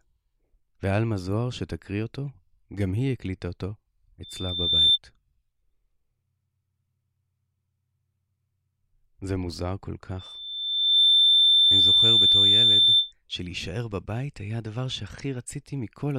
ועלמה זוהר שתקריא אותו, גם היא הקליטה אותו אצלה בבית. זה מוזר כל כך. אני זוכר בתור ילד שלהישאר בבית היה הדבר שהכי רציתי מכל